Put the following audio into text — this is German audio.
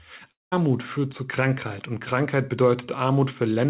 Armut führt zu Krankheit, und Krankheit bedeutet Armut für Länder,